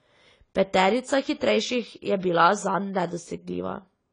Peterica hitrejših je bila zanj nedosegljiva.